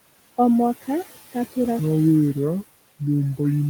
O mwaka ndarutaga wĩ ra nyũmbainĩ